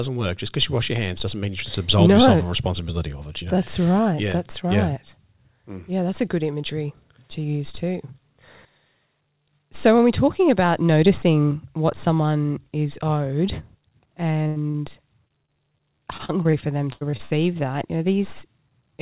doesn't work. Just because you wash your hands doesn't mean you just absolve no. yourself of responsibility of it. You know? That's right. Yeah. That's right. Yeah. Mm. yeah, that's a good imagery to use too. So when we're talking about noticing what someone is owed and hungry for them to receive that. You know, these